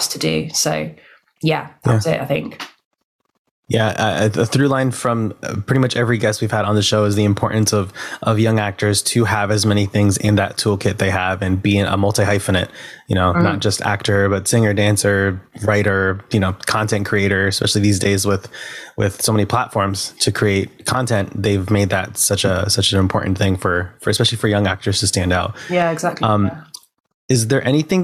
asked to do. So, yeah, that's yeah. it, I think. Yeah, uh, a through line from uh, pretty much every guest we've had on the show is the importance of of young actors to have as many things in that toolkit they have and being a multi hyphenate you know, mm-hmm. not just actor, but singer, dancer, writer, you know, content creator, especially these days with with so many platforms to create content, they've made that such a such an important thing for for especially for young actors to stand out. Yeah, exactly. Um, yeah. Is there anything